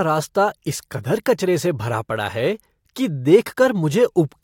रास्ता इस कदर कचरे से भरा पड़ा है कि देख कर मुझे उबकाई